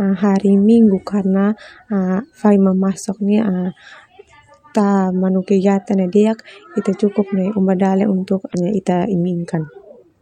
Hari Minggu karna fai mamasok ndia tamanu kegiatan nai deak ita cukup nai uma dale.